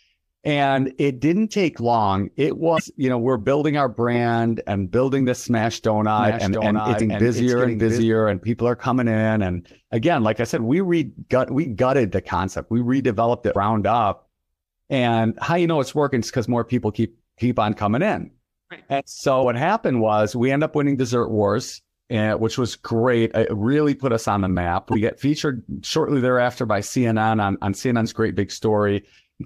and it didn't take long. It was, you know, we're building our brand and building this smash donut, and and it's getting busier and busier, and people are coming in. And again, like I said, we re gut we gutted the concept, we redeveloped it ground up. And how you know it's working is because more people keep keep on coming in. Right. And so what happened was we end up winning Dessert Wars and, which was great. It really put us on the map. We got featured shortly thereafter by CNN on, on CNN's Great Big Story.